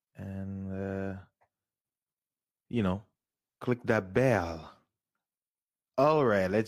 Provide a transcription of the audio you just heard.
And, uh, you know, click that bell. All right, let's